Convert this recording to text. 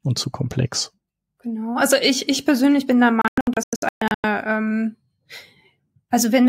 und zu komplex. Genau, also ich, ich persönlich bin der Meinung, dass es eine, ähm, also wenn